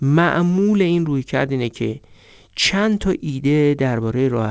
معمول این روی کرد اینه که چند تا ایده درباره راه